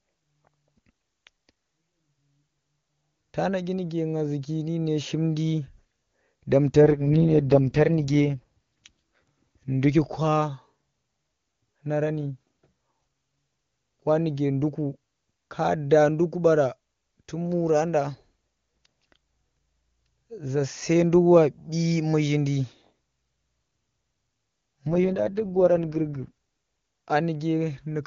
tana dyinuke nga zuki nudyino shimdi damtar nu damtar nuke ndukikwa narani wa nuke nduka ka da nduk baara tu muura nda za sai nduk wa bee muzhindi, muzhinda tuk gwa rang gur- gur aa nuke nuka